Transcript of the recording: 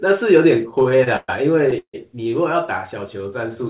那是有点亏啦，因为你如果要打小球战术，